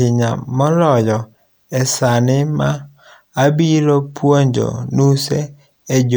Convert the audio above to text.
ahinya moloyo esani ma abiro puonjo nuse